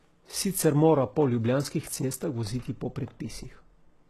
Sicer mora po ljubljanskih cestah voziti po predpisih.